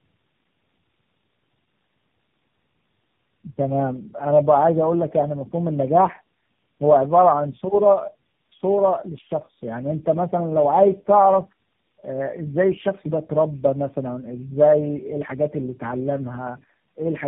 تمام انا بقى عايز اقول لك يعني مفهوم النجاح هو عبارة عن صورة صورة للشخص يعني انت مثلا لو عايز تعرف آه، ازاي الشخص ده اتربى مثلا ازاي ايه الحاجات اللي اتعلمها ايه